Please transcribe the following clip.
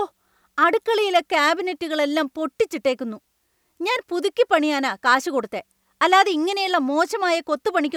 അടുക്കളയിലെ കാബിനെറ്റുകളെല്ലാം പൊട്ടിച്ചിട്ടേക്കുന്നു, ഞാൻ പുതുക്കിപ്പണിയാനാ കാശ് കൊടുത്തേ; അല്ലാതെ ഇങ്ങനെയുള്ള മോശമായ കൊത്തു